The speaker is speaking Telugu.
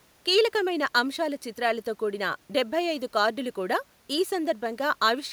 కీలకమైన అంశాల చిత్రాలతో కూడిన డెబ్బై ఐదు కార్డులు కూడా ఈ సందర్భంగా